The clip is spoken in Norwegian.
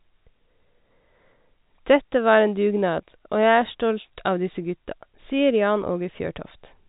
Dette var en dugnad, og jeg er stolt av disse gutta, sier Jan Åge Fjørtoft.